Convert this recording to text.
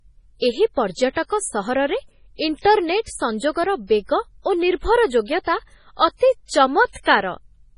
ଏହି ପର୍ଯ୍ୟଟକ ସହରରେ ଇଣ୍ଟର୍‌ନେଟ୍ ସଂଯୋଗର ବେଗ ଓ ନିର୍ଭରଯୋଗ୍ୟତା ଅତି ଚମତ୍କାର।